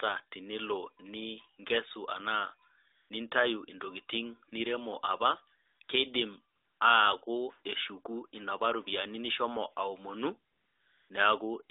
ata tenilo ninkesu enaa nintayu ntokiting niremo apa keidim aku keshuku Napa ropiyiani nishomo aomonu ,neeku